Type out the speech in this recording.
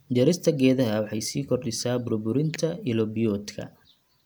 Jarista geedaha waxay sii kordhisaa burburinta ilo biyoodka.